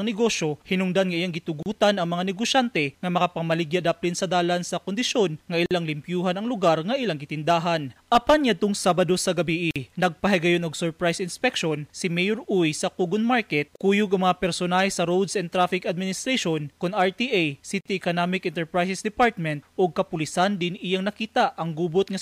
negosyo, hinungdan nga iyang gitugutan ang mga negosyante nga makapangmaligya daplin sa dalan sa kondisyon nga ilang limpyuhan ang lugar nga ilang gitindahan. Apan niya tung Sabado sa gabi, eh, nagpahigayon og surprise inspection si Mayor Uy sa Kugon Market, kuyog ang mga personahe sa Roads and Traffic Administration kun RTA, City Economic Enterprises Department ug kapulisan din iyang nakita ang gubot nga